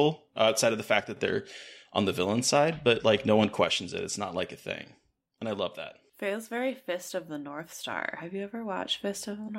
uh, outside of the fact that they're on the villain side, but like no one questions it. It's not like a thing. And I love that. Feels very Fist of the North Star. Have you ever watched Fist of the